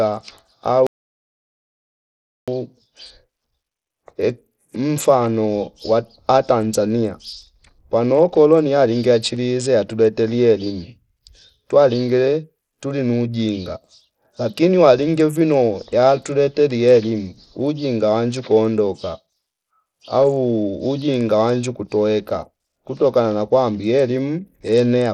au kuu ehh mfano wa Tanzania pano okolonia linge achilizie atuletie li elimu twa lingele tuli nuu ujinga lakini walinge vino yatulete li elimu ujinga wanju kuuondoka au ujinga wanju kutoweka kutokana na kwamba mbi elimu enea